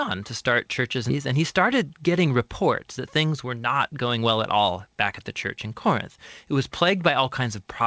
on to start churches in cities, and he started getting reports that things were not going well at all back at the church in Corinth. It was plagued by all kinds of